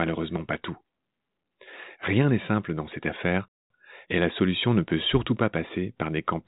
malheureusement pas tout. Rien n'est simple dans cette affaire, et la solution ne peut surtout pas passer par des